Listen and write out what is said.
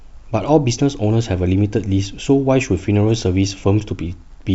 but all business owners have A limited lease so why should funeral services firms to be be